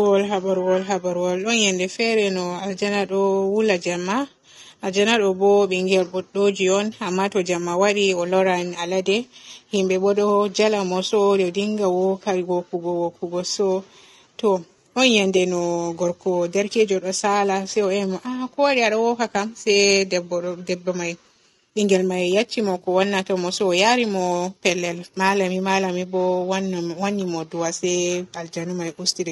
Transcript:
habaruwol, habaruwol ɗon yende fere no aljana ɗo woola jemma. Aljana ɗo bo ɓingel bodɗoji on amma to jemma waaɗi o looran alade. himɓe bo ɗo jala mo se o waari o dinga wookai-wookugo wookugo so to. ɗon yende gorko derkejo ɗo saala se o emi mo aah ko waaɗi a ɗo wooka kam? Se debbo ɗo-debbo may ɓingel may yecci mo ko wannata mo se o yaari mo pellel malami. Malami bo wanni mo du'a se aljani may usti